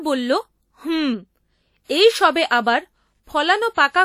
বলল, হুমম্, এই সবে আবার ফলানো পাকা